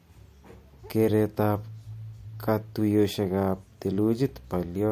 Keretab katuyeshekab thelujit balyot